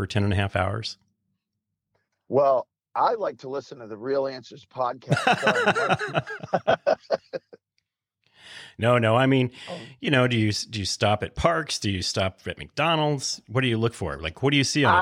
10 and a half hours? Well, I like to listen to the Real Answers podcast. no, no, I mean, oh. you know, do you do you stop at parks? Do you stop at McDonald's? What do you look for? Like, what do you see on a